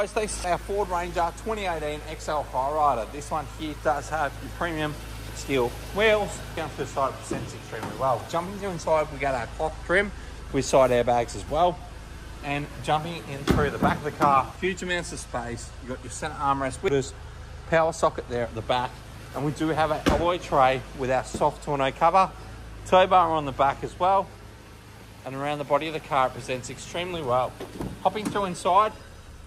thanks for our Ford Ranger 2018 XL Highrider. This one here does have your premium steel wheels. down to the side it presents extremely well. Jumping to inside, we got our cloth trim with side airbags as well. And jumping in through the back of the car, huge amounts of space. You've got your center armrest with holders, power socket there at the back. And we do have an alloy tray with our soft tonneau cover, tow bar on the back as well and around the body of the car it presents extremely well. Hopping through inside,